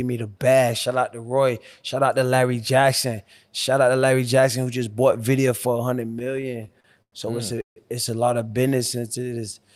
me the bag. Shout out to Roy. Shout out to Larry Jackson. Shout out to Larry Jackson who just bought Vydia for 100 million. So mm. it's a, it's a lot of business into this.